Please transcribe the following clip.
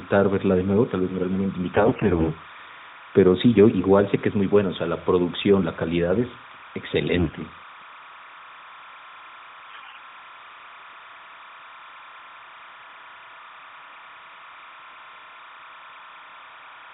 verla de nuevo, tal vez no era el momento indicado, pero, pero sí, yo igual sé que es muy bueno. O sea, la producción, la calidad es excelente.